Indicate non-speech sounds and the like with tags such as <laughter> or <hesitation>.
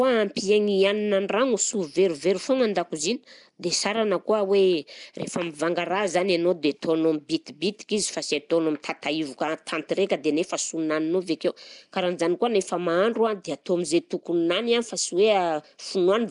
koa hampihegny hanina an-dragno sy ho verivery foagna an-dakozia, dia sara na koa hoe rehefa mivanga raha zany anao dia ataonao mibitibitika izy fa sy ataonao mitataivoka an-tanty raika dia nefa sy ho naninao avy akeo, karahan'jany koa mefa mahandro a, dia atao am'zay tokony ho nany a fa sy hoe <hesitation> fognoana